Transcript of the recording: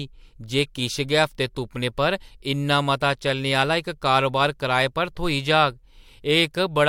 जे किश गै हफ्ते तुप्पने पर इन्ना मता चलने आह्‌ला इक कारोबार कराए पर थ्होई जाग, एह् इक बड़ा